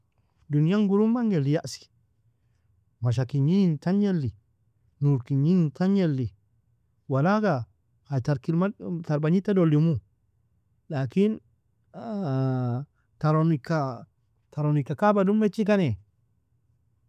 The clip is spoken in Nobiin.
Dunian gurumbangelli yaassi, masha kignin in tagneli, nuor kignin in tagneli, walaga ai tar kilmag, tar bagnita dolimu, لكن taron ika, taron ika kaba dumechikani